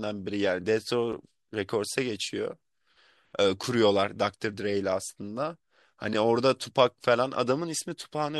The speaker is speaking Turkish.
biri yani. Death Row Records'a geçiyor. Ee, kuruyorlar Doktor Dre ile aslında. Hani orada Tupac falan adamın ismi Tupac'ın